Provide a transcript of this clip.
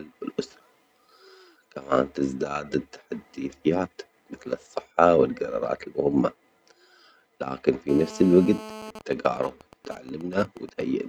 و الأسرة كمان تزداد التحديات مثل الصحة والجرارات المهمة لكن في نفس الوقت التجارب تعلمنا و تهيئنا